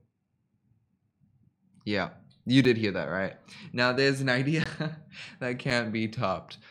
Yeah. You did hear that, right? Now, there's an idea that can't be topped.